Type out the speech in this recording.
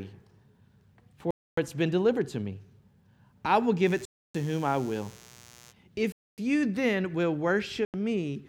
for it's been delivered to me. I will give it to whom I will. If you then will worship me,